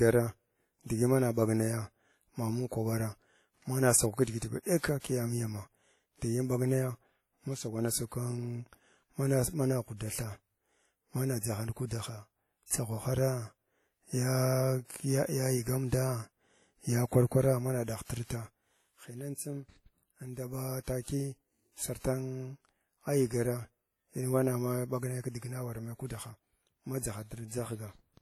Dgaraa digi mana ɓag naya a ma mung kwaɓara mana sagwa kidigit ba ɗekka kiyamiyama digi inɓag naya masagnina sagw kin mana sag, mana ghuda thing mana dʒahant kudaha tsaghwa hara, yaa kiga yayigamda ya kww kirka aɗahtrita. Hinan tsim inda ɓaa takiyi sartann yoogara in wana ma ɓag nayi kidigina awara mayi kudalia ma ndʒahantra dʒahga